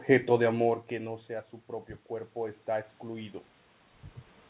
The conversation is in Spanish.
objeto de amor que no sea su propio cuerpo está excluido.